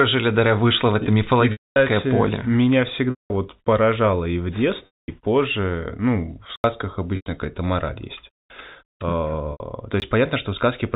Жилидера вышла в это мифологическое и, кстати, поле. Меня всегда вот поражало и в детстве, и позже. Ну, в сказках обычно какая-то мораль есть. А, то есть понятно, что в сказке про